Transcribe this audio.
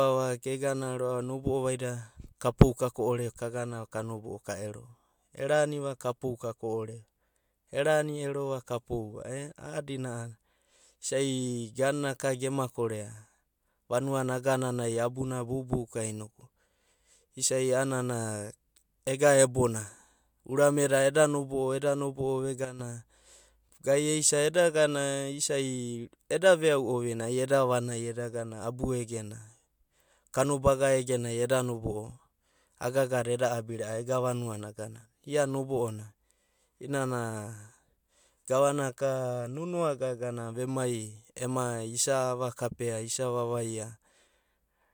roa’va, kaeganaroa’va nobo’o da vaida ka poa ka ko’ore roa’va kagana ka nobo’o, erani va ka pou va ka ko’ore va, erani ero na ka pouka ko’ore e aiadina, isiau gan na ka gema korea vanua na a’gananai abuna ka boubou ka inoku, isai a’anana ega ebona. Urame da eda nobo’o vegana gai eisa eda gana isai eda ve’au ovinai a’ananai eda gana abu egena, kano baga ege nai eda nobo’s aga agada eda abi ra’a ega vanua na aganana, ia nob’o na i’inana gava naka nonoa gaga vemai ema isa ava kapea isa vavia.